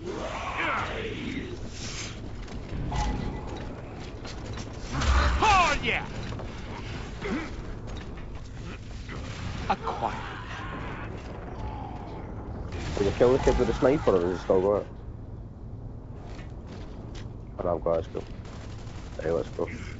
acquired. Did you kill the kid with a sniper or is it still got it? And I've got go. Hey, let's go.